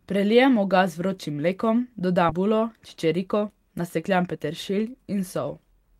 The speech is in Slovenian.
Prelijemo ga z vročim mlekom, dodamo čebulo, čičerko, nasekljan peteršilj in sol.